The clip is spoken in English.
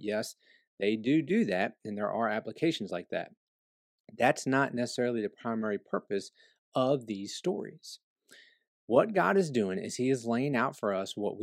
yes, they do do that, and there are applications like that. That's not necessarily the primary purpose of these stories. What God is doing is He is laying out for us what